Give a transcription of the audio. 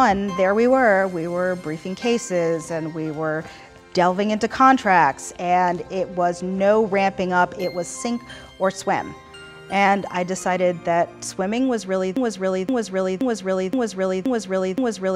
one, there we were. We were briefing cases and we were delving into contracts, and it was no ramping up. It was sink or swim. And I decided that swimming was really the